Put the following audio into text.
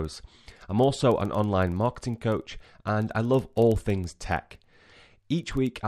I'm also an online marketing coach and I love all things tech. Each week,